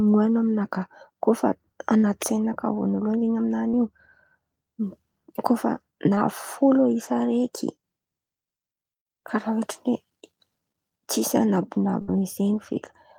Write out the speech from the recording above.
amy nakà, koa fa an̈aty jerinakà vônaloan̈y zen̈y aminany in̈y kô fa folo isa araiky karàha ohatra oe tsisy an̈abon̈abo zen̈y feky,